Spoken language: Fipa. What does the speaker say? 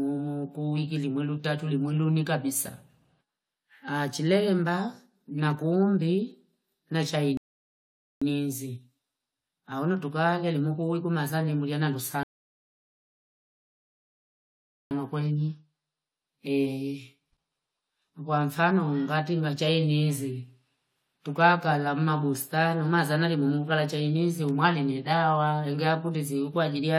muunu mkui kulimta tuli mwungi kabisa aachileyomba naakuumbi nachayao minzi aone tukale na mkoyi kumazali nuiya nalusano koima, kwam mfano ngati kwa chai miezi tukaakala muma mustalri mazana limamukala chai nizi mwali ni dawa ingakuizi kwa ajili